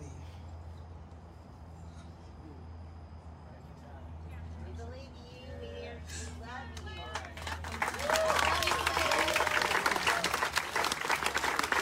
me. We believe you.